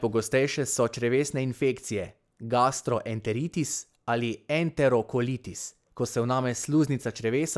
Najpogostejše so črevesne infekcije, gastroenteritis ali enterokolitis, ko se vname sluznica črevesa,